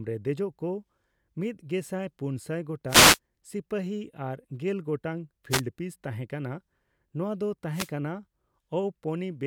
ᱨᱮ ᱫᱮᱡᱚᱜ ᱠᱚ, ᱢᱤᱛᱜᱮᱥᱟᱭ ᱯᱩᱱᱥᱟᱭ ᱜᱚᱴᱟᱝ ᱥᱤᱯᱟᱹᱦᱤ ᱟᱨ ᱜᱮᱞ ᱜᱚᱟᱴᱝ ᱯᱷᱤᱞᱰ ᱯᱤᱥ ᱛᱟᱸᱦᱮ ᱠᱟᱱᱟᱼ ᱱᱚᱣᱟ ᱫᱚ ᱛᱟᱸᱦᱮ ᱠᱟᱱᱟ ᱳᱣᱯᱚᱱᱤᱵᱮᱥᱤᱠ